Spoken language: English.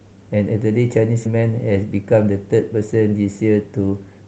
an elderly Chinese man has become the third person this year to